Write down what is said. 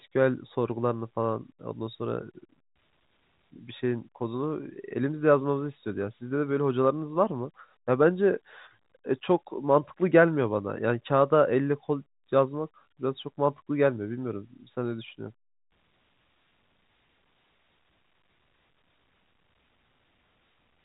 SQL sorgularını falan ondan sonra bir şeyin kodunu elimizle yazmamızı istiyordu. Yani sizde de böyle hocalarınız var mı? Ya bence e, çok mantıklı gelmiyor bana. Yani kağıda elle kol yazmak biraz çok mantıklı gelmiyor. Bilmiyorum. Sen ne düşünüyorsun?